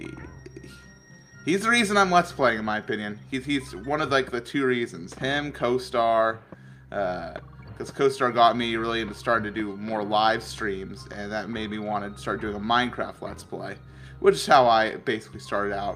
he, he's the reason I'm Let's Playing, in my opinion. He's, he's one of like the two reasons. Him, Coestar, because uh, Coestar got me really into starting to do more live streams, and that made me want to start doing a Minecraft Let's Play, which is how I basically started out.